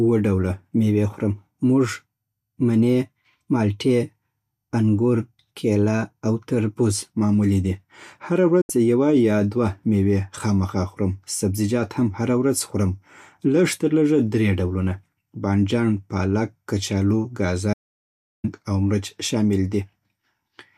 اووه ډوله مېوې خورم. موږ، مڼې، مالټې، انګور، کیله او تربوز معمولي دي. هره ورځ یوه یا دوه مېوې خامخا خورم. سبزیجات هم هره ورځ خورم، لږ تر لږه درې ډولونه. بانجان، پالک، کچالو، ګازر، او مرچ شامل دي.